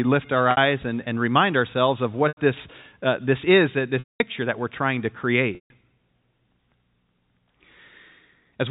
lift our eyes and, and remind ourselves of what this, uh, this is, this picture that we're trying to create. As